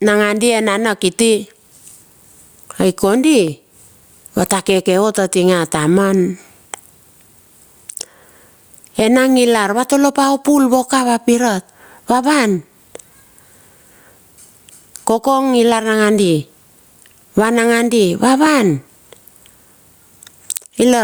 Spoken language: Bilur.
Nagadi enana kiti ai kondi vatakeke ot atinge ataman. Enag i lar a pal vuaka va pirat va wan. Kokong i lar nangadi, va wan nangadi, va wan i lar.